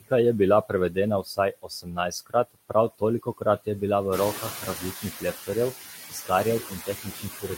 Pika je bila prevedena vsaj osemnajstkrat, prav tolikokrat je bila v rokah različnih lektorjev, tiskarjev in tehničnih urednikov.